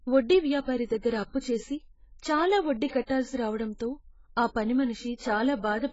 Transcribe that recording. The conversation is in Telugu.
వడ్డీ వ్యాపారి దగ్గర అప్పు చేసి, చాలా వడ్డీ కట్టాల్సి రావడంతో ఆ పనిమనిషి చాలా